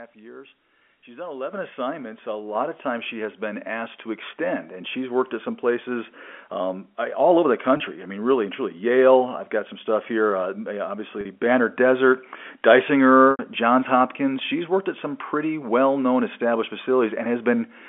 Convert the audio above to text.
half years. She's done 11 assignments. A lot of times she has been asked to extend, and she's worked at some places um, all over the country. I mean, really and truly, Yale. I've got some stuff here. Uh, obviously, Banner Desert, Geisinger, Johns Hopkins. She's worked at some pretty well known established facilities and has been